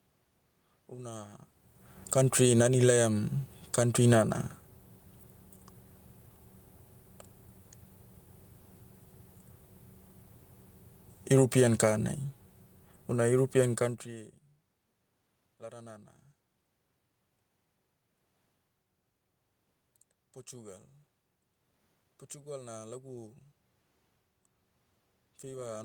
ouna, kantri nani laiam, kantrina na, irupien kanai. Houna irupien kantri, ladana na, portugal. Portugal na lagu, feiva